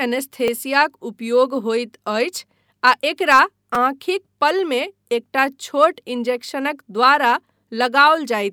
एनेस्थीसियाक उपयोग होइत अछि आ एकरा आँखिक पलमे एकटा छोट इंजेक्शनक द्वारा लगाओल जाइत